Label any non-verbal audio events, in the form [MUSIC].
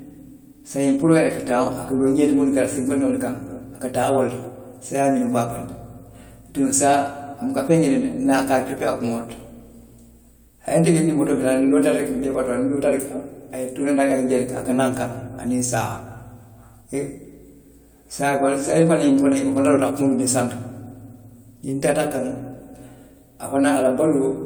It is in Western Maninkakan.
saayiŋ puru a ye taama, a ňeedi mulunketa siŋ kondiŋolu te taa noo la, a ka taa wo le la; saa ňiŋ be a bala, bituŋ saa, a buka feŋ ňiniŋ de, a ka a copi a kuŋo to. A ye je nniŋ motoo bi naa reki, nloota rekia turineeta nkaŋ, njeleta. a naa nkaŋ aniŋ saa? E saa [UNINTELLIGIBLE] a kuŋo be santo. ntaata a kaŋ, a fanaŋ a la baluo.